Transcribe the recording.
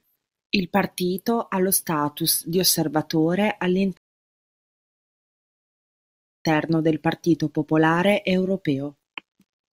Il partito ha lo status di osservatore all'interno del Partito Popolare Europeo.